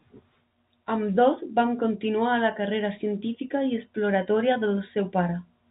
Ambdós van continuar la carrera científica i exploratòria del seu pare.